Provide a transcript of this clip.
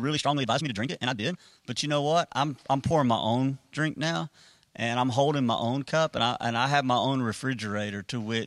really strongly advised me to drink it, and I did. But you know what? I'm, I'm pouring my own drink now, and I'm holding my own cup, and I, and I have my own refrigerator to which